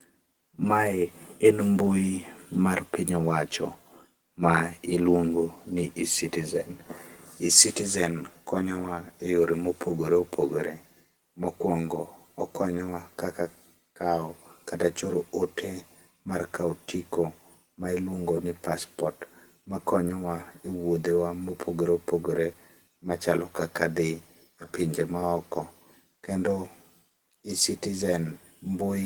Mae en mbui mar piny owacho ma iluongo ni eCitizen. eCitizen konyowa e yore mopogore opogore, mokuongo, okonyowa kaka kawo kata choro ote mar kawo otiko ma iluongo ni paspot makonyowa e wuodhewa mopogore opogore machalo kaka dhi epinje maoko. Kendo eCitizen, mbui